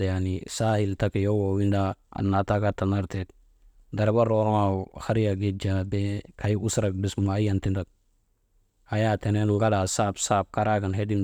yanii saahil taka yowoo windaa, aa taa kaa tanar tee ti, dar barra wuŋok wak karyak yak jaa bee kay usurak bes maayan tndak, hayaa tene ŋalaa saap saap karan hedim